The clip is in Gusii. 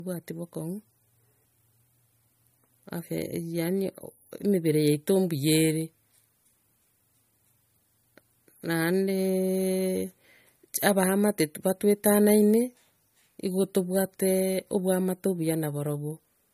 ntobwati obokong'u, afya- eh- yaani emebere yaito mbura ere. Naendeeee, abaamate batwetaine, nigo ntobwate oboamate obuya na barobwo.